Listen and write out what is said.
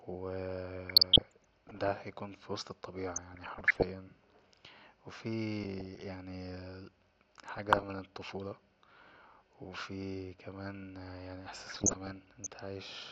و دا هيكون في وسط الطبيعة يعني حرفيا وفي يعني حاجة من الطفولة وفي كمان يعني إحساس بالأمان انت عايش